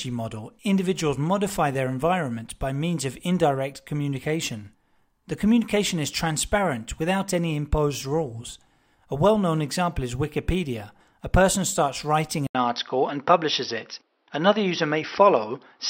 model, individuals modify their environment by means of indirect communication. The communication is transparent without any imposed rules. A well known example is Wikipedia. A person starts writing an article and publishes it. Another user may follow,